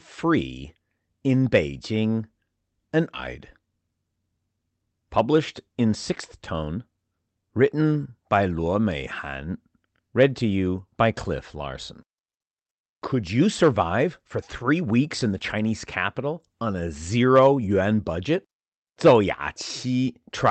Free in Beijing An Guide. Published in sixth tone, written by Luo Meihan, read to you by Cliff Larsen. Could you survive for three weeks in the Chinese capital on a zero yuan budget? Zou Yaqi tried